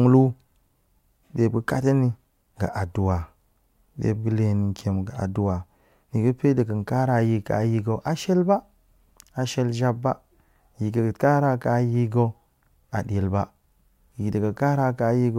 lu ɗe muop ga̱ ƙat hen ni ga̱ adua ɗe muop ga̱ la̱ hen tiam ga̱ adua, nie ga̱fe ɗe ga̱n kara yi ka yi ga̱ a shiel ba, a shiel jap ba, yi ɗe ga̱n kara ka yi ga, a diel ba, yi ɗe ga̱ kara ka yi